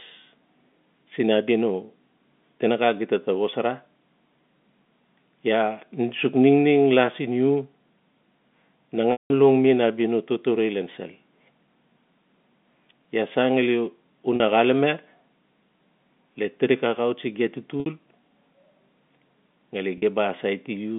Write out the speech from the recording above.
sin abia no tinaxa gita ta xosara? Iaa suk ningting la sin iu nangam longmen abia no totore lan sel. Iaa san ngali una xalame, le tirik axautsi ge tatil ngali gem ba asaiti iu